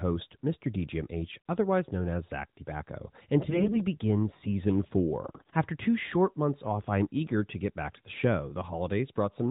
host, Mr. DGMH, otherwise known as Zach DiBacco, and today we begin season four. After two short months off, I am eager to get back to the show. The holidays brought some